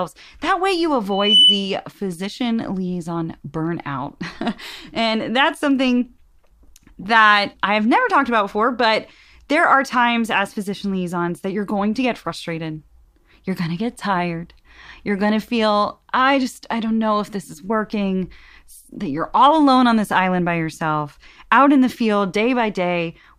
That way, you avoid the physician liaison burnout. and that's something that I have never talked about before, but there are times as physician liaisons that you're going to get frustrated, you're going to get tired you're going to feel, I just, I don't know if this is working, that you're all alone on this island by yourself, out in the field day by day.